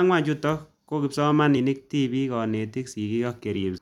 ang'wan chutok ko kipsomanik, tipik, kanetik, sigik ak che ripse